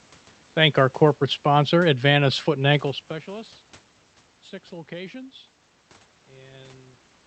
thank our corporate sponsor, Advantis Foot and Ankle Specialists, six locations in